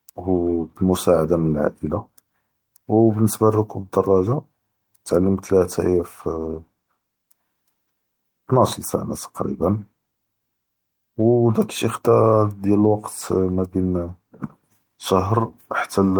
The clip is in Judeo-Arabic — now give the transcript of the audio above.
ו במעאסעדה מן אלעא’ילה, ו בניסבה לרכוב אלדראגה תעלמת ליהא חתה היא פ אלתנאש סנה תכריבא, ו דאק שאי ח’דה דיאל אלוווקט מא בין חודש חתה